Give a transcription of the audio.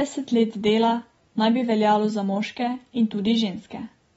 let dela naj bi veljalo za moške in tudi ženske.